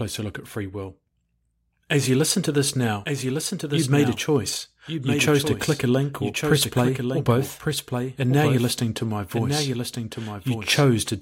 closer look at free will. As you listen to this now, you've made a choice. You chose to click a link or press play or both, and now you're listening to my voice.